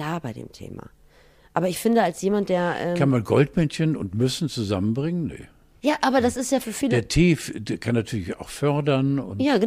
klar bei dem Thema. Aber ich finde, als jemand, der. Ähm Kann man Goldmännchen und müssen zusammenbringen? Nee. Ja, aber das ist ja für viele. Der Tee kann natürlich auch fördern. Und ja,